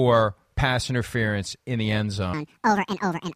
for pass interference in the end zone over and over and